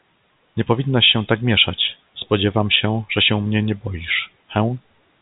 "Nie powinnaś się tak mieszać; spodziewam się, że się mnie nie boisz, hę?"